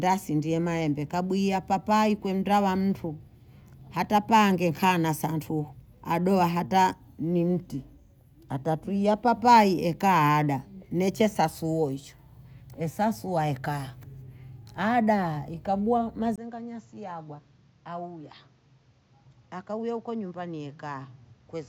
asindie maembe kabwiya papai kwenda mwa mfu hata npange nkana santuhu adoa hata ni mti atatwia papai ekaa ada nechasasuochi ensasu aekaa adaa ekagua mazenganyesiada auya, akauya uko nyumbani ekaa kweza